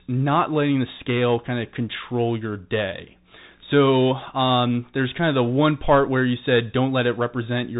not letting the scale kind of control your day. So um, there's kind of the one part where you said don't let it represent